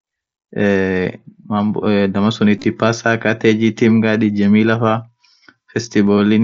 ee inamaa suun deparsaaa acteje team guard jimila faa festivalinniii